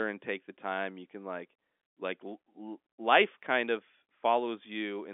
and take the time, you can like like l- life kind of follows you in